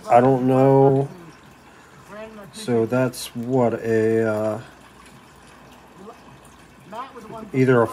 I don't know. So that's what a. Uh, either a